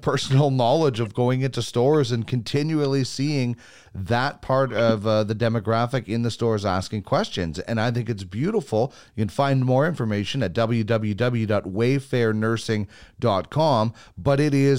personal knowledge of going into stores and continually seeing that part of uh, the demographic in the stores asking questions and I think it's beautiful you can find more information at www.wayfarenursing.com but it is